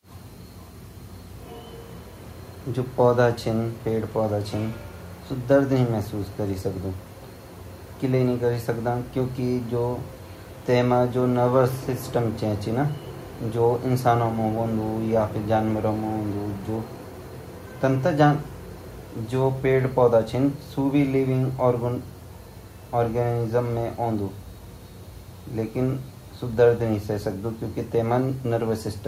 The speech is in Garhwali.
भी भोत दर्द वन किलेकी वेपर बे पाणी निकन वेपरबे दूध निकन ता हमते लगन की वेपर भोत दर्द वन पर जब हम साइंसए तरफ बे देखन ताब वेमा क्वे दर्द नी मतलब वेमा जीवन था छे ची पर वेमा ना यु दर्द फील कानो क्वे नर्वस सिस्टम नई ची ता वेते दर्द नी वोन इले हम पेड़ काट लयन की चल भाई येपार दर्द नई वोडु वाल पर हामु लगन की ना- ना भाई एपर दर्द वोणु छे